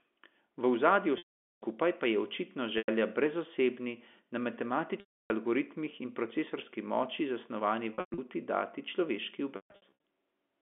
V ozadju skupaj pa je očitno želja brezosebni, na matematičnih algoritmih in procesorski moči zasnovani valuti dati človeški obraz.